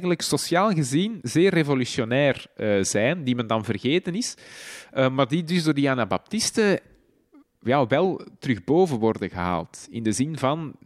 sociaal gezien zeer revolutionair eh, zijn, die men dan vergeten is, eh, maar die dus door die Anabaptisten ja, wel terug boven worden gehaald. In de zin van